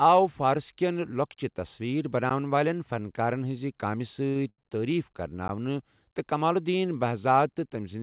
آو فارس كین لوكچہِ تصویرٕ بناون والین فنکارَن ہٕنٛز کٲمہِ سۭتۍ تعاریف كرناونہٕ تہٕ کمال الدین بہزاد تہٕ تمہِ سٕندِ